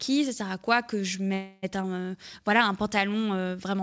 maquille, ça sert à quoi que je mette un, euh, voilà, un pantalon, euh, vraiment